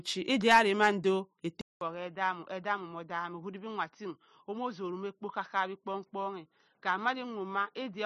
m’ochi ẹda ra mundọ ettem ko bhe edammo edammo odam-a owun bẹ nwa ting ọmọ zurum ekpo ka-kawi kponn-kpon-a kam onandin owh ma